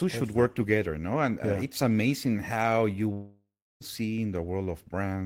two should the... work together, no? And uh, it's amazing how you see in the world of brands